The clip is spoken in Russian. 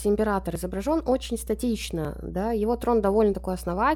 император изображен очень статично, да, его трон довольно такой основательный,